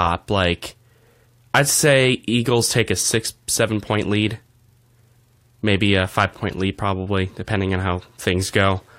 Like, I'd say Eagles take a six, seven point lead, maybe a five point lead, probably, depending on how things go.